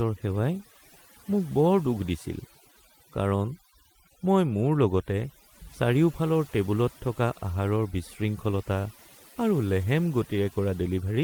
সেৱাই মোক বৰ দুখ দিছিল কাৰণ মই মোৰ লগতে চাৰিওফালৰ টেবুলত থকা আহাৰৰ বিশৃংখলতা আৰু লেহেম গতিৰে কৰা ডেলিভাৰী